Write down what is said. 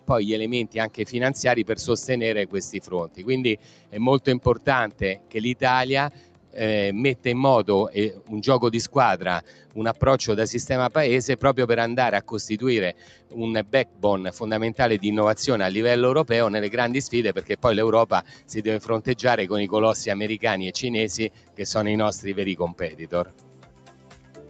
poi gli elementi anche finanziari per sostenere questi fronti. Quindi è molto importante che l'Italia eh, mette in moto eh, un gioco di squadra, un approccio da sistema paese proprio per andare a costituire un backbone fondamentale di innovazione a livello europeo nelle grandi sfide perché poi l'Europa si deve fronteggiare con i colossi americani e cinesi che sono i nostri veri competitor.